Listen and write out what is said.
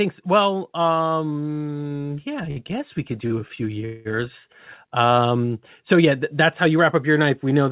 think. So. Well, um, yeah, I guess we could do a few years. Um, so yeah, th- that's how you wrap up your knife. We know